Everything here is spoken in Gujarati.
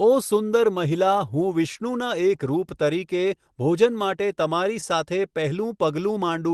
ઓ સુંદર મહિલા, હું વિષ્ણુના એક રૂપ તરીકે, ભોજન માટે તમારી સાથે પહેલું પગલું માંડું